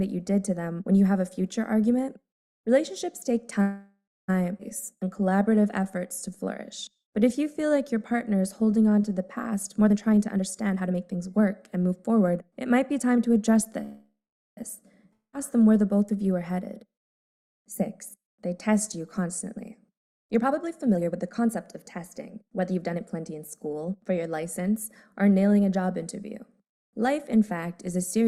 that you did to them when you have a future argument? Relationships take time, space, and collaborative efforts to flourish. But if you feel like your partner is holding on to the past more than trying to understand how to make things work and move forward, it might be time to address this ask them where the both of you are headed. 6. They test you constantly. You're probably familiar with the concept of testing, whether you've done it plenty in school, for your license, or nailing a job interview. Life, in fact, is a series